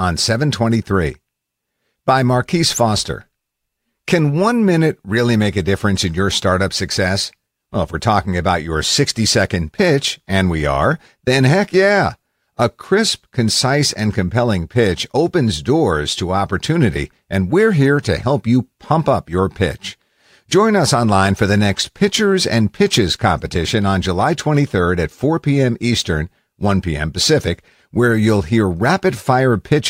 on 723 by Marquise Foster. Can one minute really make a difference in your startup success? Well, if we're talking about your 60 second pitch, and we are, then heck yeah. A crisp, concise, and compelling pitch opens doors to opportunity, and we're here to help you pump up your pitch. Join us online for the next Pitchers and Pitches competition on July 23rd at 4 p.m. Eastern, 1 p.m. Pacific, where you'll hear rapid fire pitches